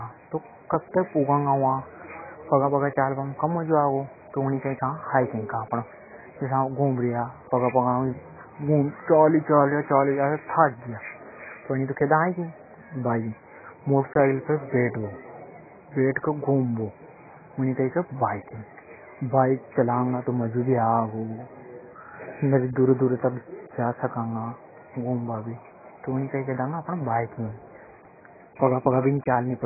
में तो थाक जावा अपन। बाइक चलांगा तो मजो भी